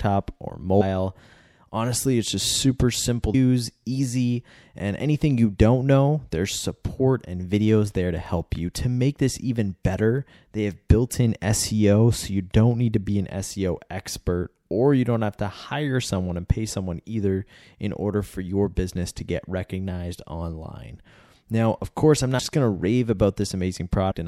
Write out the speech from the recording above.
or mobile. Honestly, it's just super simple use, easy, and anything you don't know, there's support and videos there to help you. To make this even better, they have built in SEO, so you don't need to be an SEO expert or you don't have to hire someone and pay someone either in order for your business to get recognized online. Now, of course, I'm not just going to rave about this amazing product and